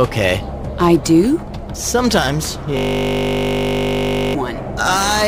okay. I do? Sometimes, yeah. one. I,